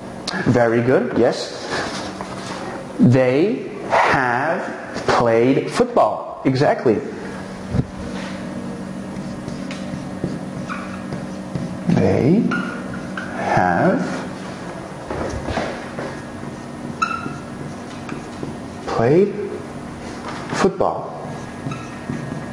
Very good, yes. They have played football. Exactly. They have played football.